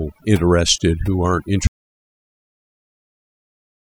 interested who aren't introduced seems